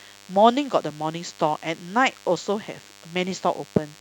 morning got the morning stall at night also have many stall open